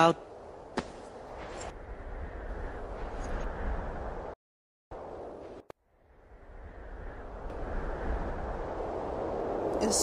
Is